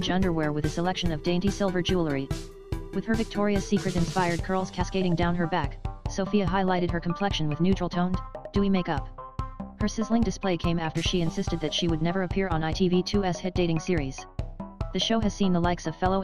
underwear with a selection of dainty silver jewelry. With her Victoria's Secret-inspired curls cascading down her back, Sophia highlighted her complexion with neutral-toned, dewy makeup. Her sizzling display came after she insisted that she would never appear on ITV2's hit dating series. The show has seen the likes of fellow